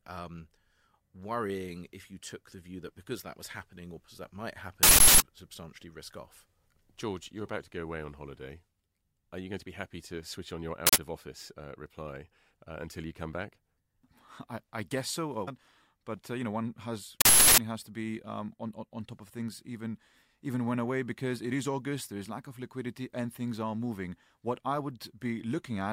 Um, worrying if you took the view that because that was happening or because that might happen, you're sub- substantially risk off. George, you're about to go away on holiday. Are you going to be happy to switch on your out of office uh, reply uh, until you come back? I, I guess so. Uh, that. But uh, you know, one has you know, definitely has to be um, on, on on top of things even even when away because it is August. There is lack of liquidity and things are moving. What I would be looking at